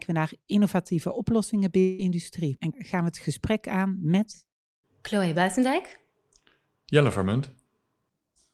we naar innovatieve oplossingen binnen industrie en gaan we het gesprek aan met Chloe Buitendijk, Jelle Vermunt.